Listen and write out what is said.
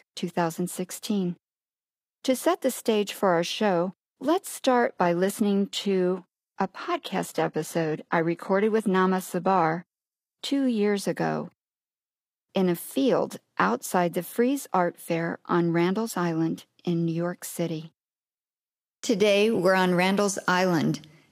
2016. To set the stage for our show, let's start by listening to a podcast episode I recorded with Naama Tsabar two years ago in a field outside the Frieze Art Fair on Randall's Island in New York City. Today, we're on Randall's Island,